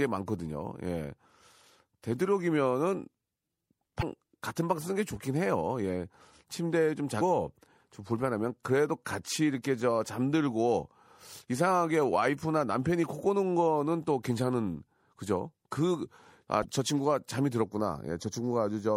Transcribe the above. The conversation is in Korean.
많거든요. 예. 되도록이면은 방, 같은 방 쓰는 게 좋긴 해요. 예. 침대에 좀 작은 붙여가지고 좀 불편하면 그래도 같이 이렇게 저 잠들고 이상하게 와이프나 남편이 코 꼬는 거는 또 괜찮은, 그죠? 그, 아, 저 친구가 잠이 들었구나. 예, 저 친구가 아주 저